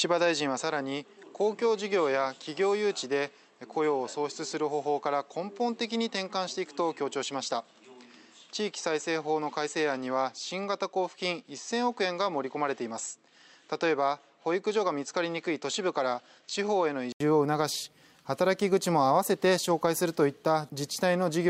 破大臣はさらに公共事業や企業誘致で雇用を創出する方法から根本的に転換していくと強調しました地域再生法の改正案には新型交付金1000億円が盛り込まれています例えば保育所が見つかりにくい都市部から地方への移住を促し働き口も合わせて紹介するといった自治体の事